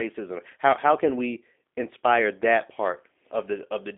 racism. How how can we inspire that part of the of the